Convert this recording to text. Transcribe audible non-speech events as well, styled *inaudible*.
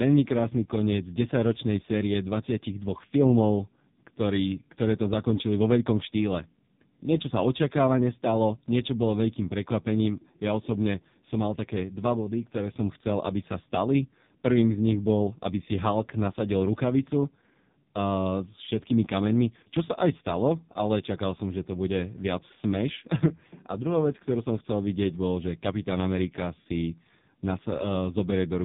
veľmi krásny koniec 10-ročnej série 22 filmov, ktorý, ktoré to zakončili vo veľkom štýle. Niečo sa očakávane stalo, niečo bolo veľkým prekvapením. Ja osobne som mal také dva body, ktoré som chcel, aby sa stali. Prvým z nich bol, aby si Hulk nasadil rukavicu uh, s všetkými kameňmi, čo sa aj stalo, ale čakal som, že to bude viac smash. *laughs* A druhá vec, ktorú som chcel vidieť, bol, že Kapitán Amerika si uh, nás uh, zoberie do